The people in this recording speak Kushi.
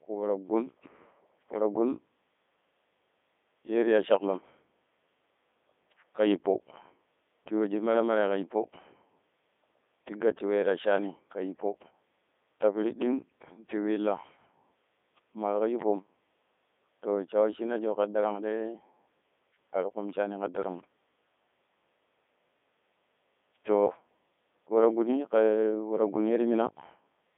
kuwe we-ta-gun, we-ta-gun yee ti ya shaklom ka yippo ti yoojui mere mere ka yippo ti gassho wee ta shaani ka yippo ta piri ɗing ti willa ma ka yippom to sha wesshimaji ka darang te a ti kum shaani ka darangum to we-ta-guni ka ye we-ta-gun ye ti mina